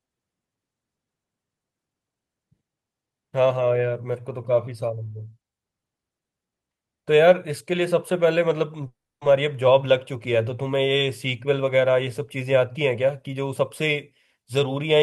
हाँ हाँ यार मेरे को तो काफी साल हो गए तो यार इसके लिए सबसे पहले मतलब तुम्हारी अब जॉब लग चुकी है तो तुम्हें ये सीक्वल वगैरह ये सब चीजें आती हैं क्या कि जो सबसे जरूरी है